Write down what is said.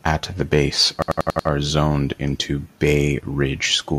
at the base are zoned into Bay Ridge